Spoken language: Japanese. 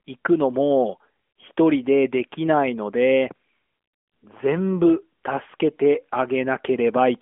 行くのも一人でできないので、全部助けてあげなければい